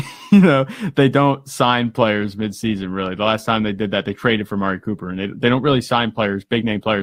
you know, they don't sign players midseason, really. The last time they did that, they traded for Amari Cooper, and they, they don't really sign players, big name players